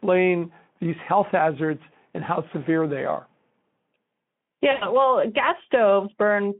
explain these health hazards and how severe they are. Yeah, well, gas stoves burn